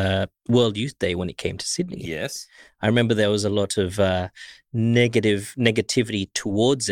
uh, World Youth Day when it came to Sydney. Yes, I remember there was a lot of uh, negative negativity towards